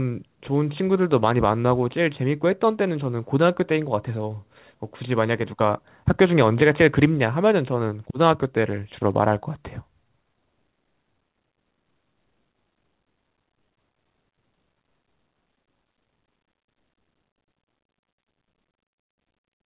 좀 좋은 친구들도 많이 만나고 제일 재밌고 했던 때는 저는 고등학교 때인 것 같아서 뭐 굳이 만약에 누가 학교 중에 언제가 제일 그립냐 하면은 저는 고등학교 때를 주로 말할 것 같아요.